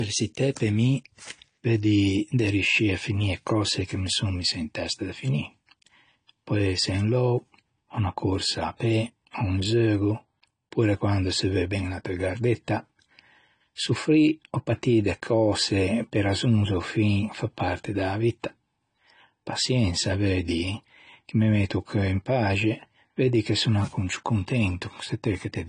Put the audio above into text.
Feliçitæ pe mi, veu dî de reiscî de finî e cöse che me son misso inta testa de finî. Peu ëse un lou, ò unna corsa à pê, ò un zeugo, opure quande se veu ben à unna teu gardetta. Soffrî ò patî de cöse pe razzonze o fin fa parte da vitta. Paçiensa, veu dî che me metto o cheu in paxe, veu dî che son ancon ciù contento, cöse ti veu che te